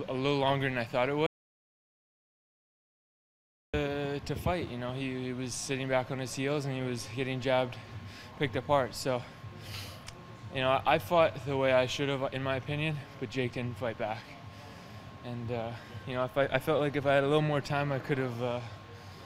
little longer than I thought it would. to, to fight, you know. He, he, was sitting back on his heels and he was getting jabbed, picked apart. So, you know, I, I fought the way I should have, in my opinion, but Jake didn't fight back. And, uh, you know, if I, I, felt like if I had a little more time, I could have, uh,